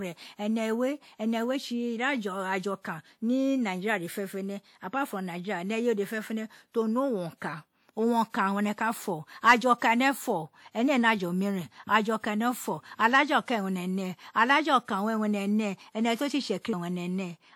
ene we ene re tse waja oka ni nigeria ni eye we dede from nigeria ni eye we owun oka ene ka fo aja aku ene fo ene ee ne aja omiren aja oka ene fo, olaja okwun ene ne, alaja oka we ene ne enu ti o tse itsekiri ene ne